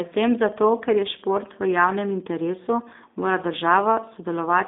Predvsem zato, ker je šport v javnem interesu, mora država sodelovati